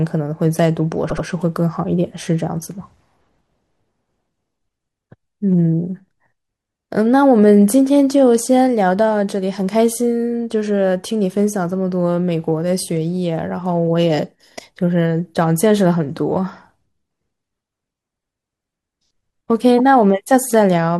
可能会再读博士会更好一点，是这样子吗？嗯嗯，那我们今天就先聊到这里，很开心，就是听你分享这么多美国的学业，然后我也就是长见识了很多。OK，那我们下次再聊，